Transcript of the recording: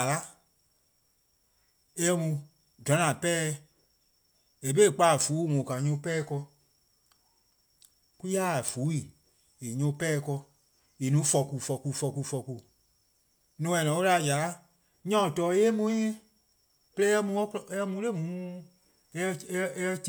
:yala' eh mu dha :an pa-a :eh :korn 'be kpa-a :fuu' :an 'pehn-a ken, 'kwi-w :fuu'+ :en nyor-a 'pehn-a ken, :en no-a :forku: :forku: :forku:, neme: an 'da-dih-a :yala', nyor :or :torne' dih-eh on-eh, 'de eh mu 'de eh